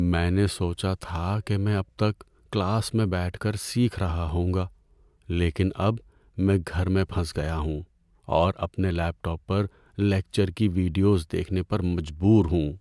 میں نے سوچا تھا کہ میں اب تک کلاس میں بیٹھ کر سیکھ رہا ہوں گا، لیکن اب میں گھر میں پھنس گیا ہوں اور اپنے لیپ ٹاپ پر لیکچر کی ویڈیوز دیکھنے پر مجبور ہوں۔